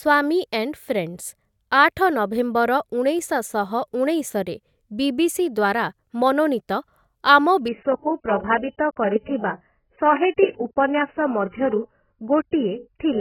'Swami and Friends' ଆଠ November, ଉଣେଇଶଶହ ଉଣେଇଶରେ ବିବିସି ଦ୍ୱାରା ମନୋନୀତ ଆମ ବିଶ୍ୱକୁ ପ୍ରଭାବିତ କରିଥିବା ଶହେଟି ଉପନ୍ୟାସ ମଧ୍ୟରୁ ଗୋଟିଏ ଥିଲା